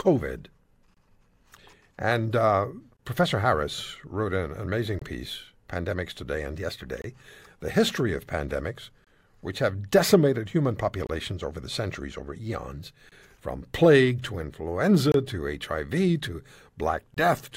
COVID. And uh, Professor Harris wrote an amazing piece, Pandemics Today and Yesterday, The History of Pandemics, which have decimated human populations over the centuries, over eons, from plague to influenza to HIV to Black Death